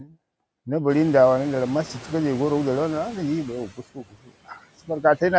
na bari ndaawa nən da ramma "ci təku ka be forro gu da rawan?" Ah naji ibəra gusuku "Ap ci parr ka tlayi naa